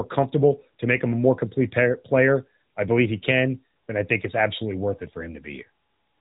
comfortable, to make him a more complete player, I believe he can. Then I think it's absolutely worth it for him to be here.